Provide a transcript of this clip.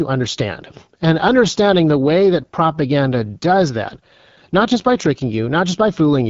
understand. And understanding the way that propaganda does that not just by tricking you, not just by fooling